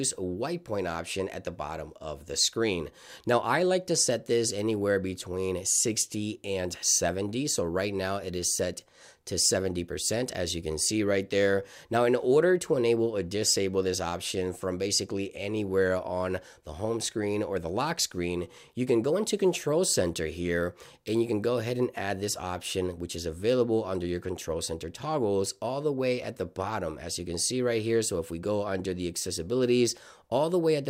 white point option at the bottom of the screen. Now, I like to set this anywhere between 60 and 70. So right now it is set to 70%, as you can see right there. Now, in order to enable or disable this option from basically anywhere on the home screen or the lock screen, you can go into Control Center here, and you can go ahead and add this option, which is available under your Control Center toggles all the way at the bottom, as you can see right here. So if we go under the accessibilities, all the way at the